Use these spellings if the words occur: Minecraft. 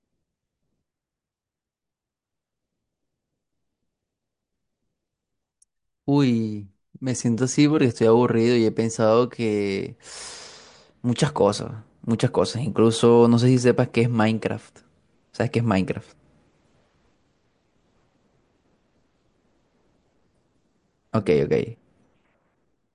Uy, me siento así porque estoy aburrido y he pensado que muchas cosas, muchas cosas. Incluso no sé si sepas qué es Minecraft. ¿Sabes qué es Minecraft? Ok, ok.